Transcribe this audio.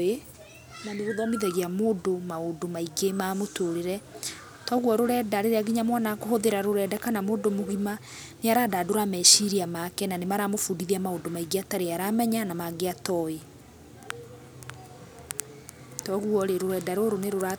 na nĩ rũthomithagia mũndũ maũndũ maingĩ ma mũtũrĩre, toguo rũrenda rĩrĩa nginya mwana akũhũthĩra rũrenda kana mũndũ mũgima, nĩ arandandũra meciria make na nĩ maramũbundithia maũndũ atarĩ aramenya na mangĩ atoĩ, toguo rĩ, rũrenda rũrũ nĩ